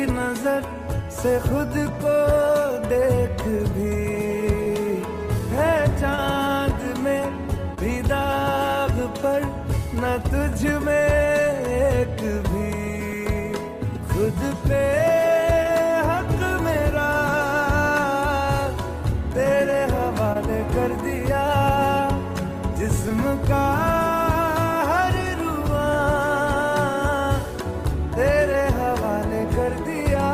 नजर से खुद को देख भी है चांद में भी दाग पर न तुझ में एक भी खुद पे हक मेरा तेरे हवाले कर दिया जिस्म का